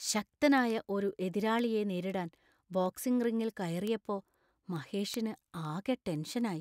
ശക്തനായ ഒരു എതിരാളിയെ നേരിടാൻ ബോക്സിങ് റിങ്ങിൽ കയറിയപ്പോ മഹേഷിനു ആകെ ടെൻഷൻ ആയി